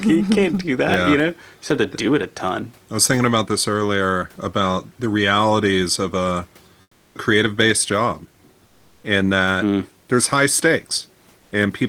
you can't do that, yeah. you know? You just have to do it a ton. I was thinking about this earlier about the realities of a creative based job and that mm. there's high stakes and people